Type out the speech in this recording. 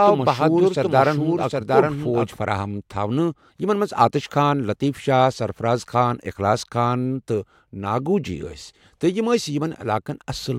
آو بہادر اور مشہور سردارن ہٗند اكھ بو٘ڑ فوج فراہم تھونہٕ یِمن منز آتش خان، لطیف شاہ، سرفراز خان، اخلاص خان، تہٕ ناگوجی ٲسہِ تہ یم آس یمن علاقن اصل